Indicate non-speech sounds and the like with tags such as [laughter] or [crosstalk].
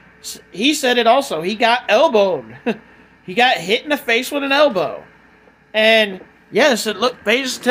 he said it also. He got elbowed. [laughs] he got hit in the face with an elbow. And yes, it looked Faze